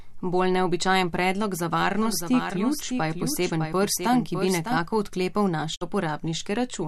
Bolj neobičajen predlog za varnosti ključ pa je poseben prstan, ki bi nekako odklepal naše uporabniške račune.